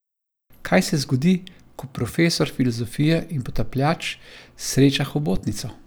Kaj se zgodi, ko profesor filozofije in potapljač sreča hobotnico?